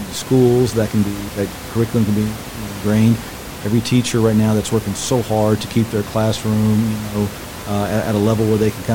the schools that can be that curriculum can be you know ingrained every teacher right now that's working so hard to keep their classroom you know uh, at, at, a level where they can kind